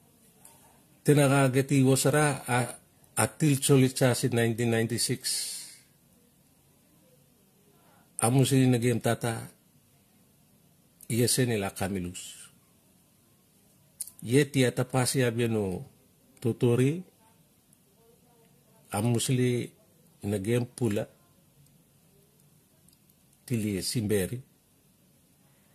Tinaxa gem ti xosaraa-atiltsoli tsa siin nineteen ninety six. Amusili nagem tata. lesem ila kamilus. ia ti atapasi abia no totore amusili nagem pula tile simberi.